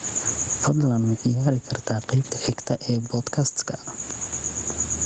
fadlan ma ciyaari kartaa qaybta xigta ee podcast-ka